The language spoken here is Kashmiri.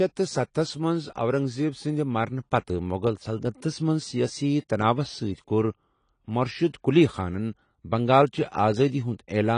شیتھ تہٕ ستَس منٛز اورنگ زیب سنٛد مرنہٕ پتہٕ مغل سلطنتس منٛز سیٲسی تناوس سۭتۍ کوٚر مرشد قلی خانن بنگال چہ آزٲدی ہُنٛد اعلان